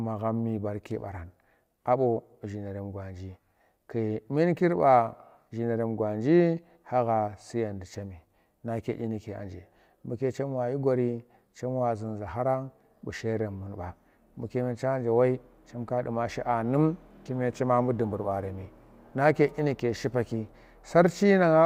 Magham mii barke barani abo zhinerem gwanji ku munkir bwa zhinerem gwanji kha ha suyen nu chem nake dinike aje mwuke chenwa yigwori chem wa zun za khara bu sherem mun ba buke ta nje woi to ka duma shi anun kimeshi mwanum bu dubur baarem nake dyi nuke shipaki sarchi nang na